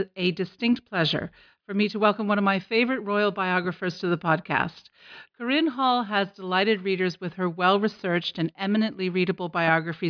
a distinct pleasure for me to welcome one of my favorite royal biographers to the podcast. Coryne Hall has delighted readers with her well researched and eminently readable biographies